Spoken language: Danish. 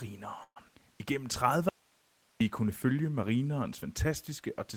marineren. Igennem 30 I kunne følge marinerens fantastiske og til